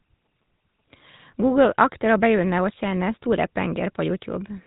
Google akter å begynne å tjene store penger på YouTube.